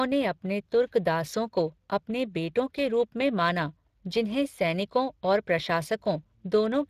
उन्होंने अपने तुर्क दासों को अपने बेटों के रूप में माना, जिन्हें सैनिकों और प्रशासकों दोनों